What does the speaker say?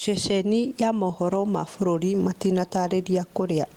Ceceni ya mohoro ma bũrũri matinatarĩria kũrĩa